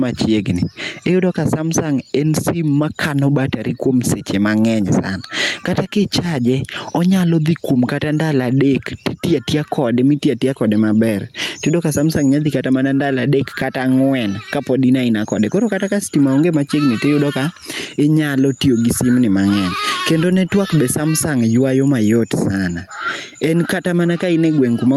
machiegni. Iyudo ka Samsung en sim makano battery kuom seche mangeny sana, kata ki chaje onyalo dhi kata kuom ndalo adek, titiyo atiya kode, mitiyo atiya kode maber. Tiyido ka Samsung nyadhi kata ndalo adek kata angwen kapod in aina kode, koro kata ka stima onge machiegni tiyudo ka inyalo tiyo gi simu ni mangeny. kendo network be Samsung ywayo mayot sana. En kata ka in e gwenge